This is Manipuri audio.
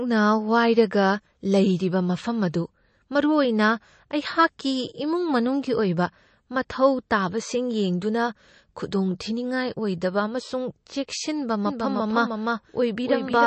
ꯋꯥꯏꯔꯒ ꯂꯩꯔꯤꯕ ꯃꯐꯝ ꯑꯗꯨ ꯃꯔꯨꯑꯣꯏꯅ ꯑꯩꯍꯥꯛꯀꯤ ꯏꯃꯨꯡ ꯃꯅꯨꯡꯒꯤ ꯑꯣꯏꯕ ꯃꯊꯧ ꯇꯥꯕꯁꯤꯡ ꯌꯦꯡꯗꯨꯅ, ꯈꯨꯗꯣꯡꯊꯤꯅꯤꯡꯉꯥꯏ ꯑꯣꯏꯗꯕ ꯑꯃꯁꯨꯡ ꯆꯦꯛꯁꯤꯟꯕ ꯃꯐꯝ ꯑꯃ ꯑꯣꯏꯕꯤꯔꯝꯕ